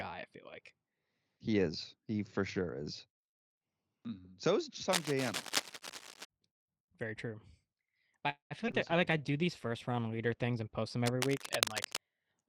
guy. I feel like he is. He for sure is. Mm-hmm. So is Sungjae Im. Very true. I feel like I like I do these first round leader things and post them every week, and like